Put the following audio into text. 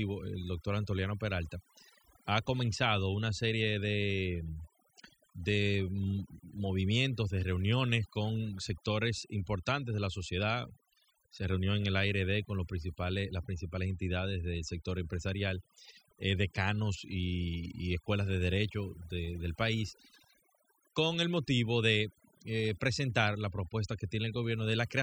el doctor Antoliano Peralta, ha comenzado una serie de, de movimientos, de reuniones con sectores importantes de la sociedad. Se reunió en el ARD con los principales, las principales entidades del sector empresarial, eh, decanos y, escuelas de derecho del país, con el motivo de eh, presentar la propuesta que tiene el gobierno de la